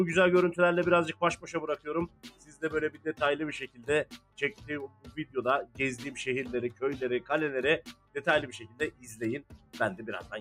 güzel görüntülerle birazcık baş başa bırakıyorum. Siz de böyle bir detaylı bir şekilde çektiğim bu videoda gezdiğim şehirleri, köyleri, kaleleri detaylı bir şekilde izleyin. Ben de birazdan